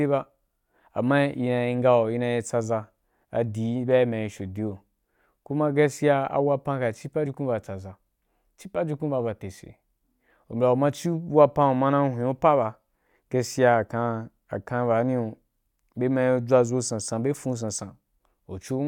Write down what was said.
ba amma ina nga o ina tsazai adi bye imma fyo di giro, kuma gaskiya wapan ka cipajukun ba tsaza, ci pajukun bu ba tsausayi, mba uma ci’u wapam uma na hwen apa ba gaskiya akan ba ni giyo byema yi dʒwazo sansan, be sansan u ci nwu